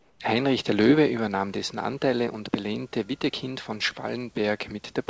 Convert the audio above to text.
Heinrich der Löwe übernahm dessen Anteile und belehnte Wittekind von Schwalenberg mit der